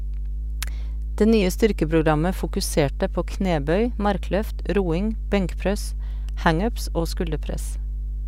Det nye styrkeprogrammet fokuserte på knebøy, markløft, roing, benkpress, hang ups og skulderpress.